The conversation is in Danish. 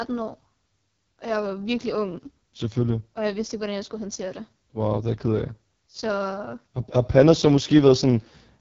år, og jeg var virkelig ung. Selvfølgelig. Og jeg vidste ikke, hvordan jeg skulle håndtere det. Wow, det er jeg ked af. Så... Har, har Panna så måske været sådan,